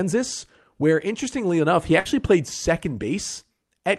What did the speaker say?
Kansas, where interestingly enough, he actually played second base at